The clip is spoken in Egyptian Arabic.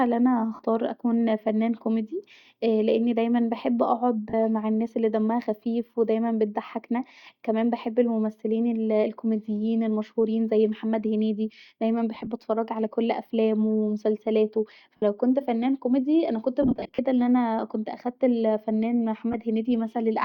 أن انا اكون فنان كوميدي لان دايما بحب اقعد مع الناس الي دمها خفيفه ودايما بتضحكنا وكمان بحب الممثلين الكوميديين المشهورين زي محمد هنيدي دايما بحب اتفرج علي كل أفلامه ومسلسلاته ف لو كنت فنان كوميدي انا كنت متأكدة أن اخدت الفنان محمد هنيدي مثلي